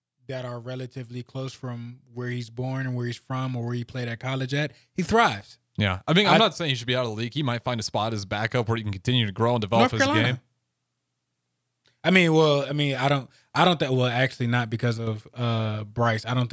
that are relatively close from where he's born and where he's from or where he played at college at, he thrives. Yeah. I mean, I'm I, not saying he should be out of the league. He might find a spot as backup where he can continue to grow and develop North his Carolina. game. I mean, well, I mean, I don't, I don't think, well, actually, not because of uh, Bryce. I don't